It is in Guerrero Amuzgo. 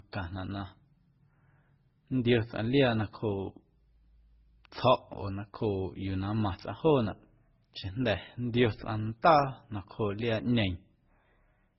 macaⁿnaꞌ na nntio tsꞌaⁿ liaa nacjooꞌ tsjo̱ꞌ oo nacjooꞌ yuu na nmaⁿ tsꞌaⁿ joonaꞌ xeⁿjnda̱ nntio tsꞌaⁿ ndaa nacjooꞌ liaaꞌñeeⁿ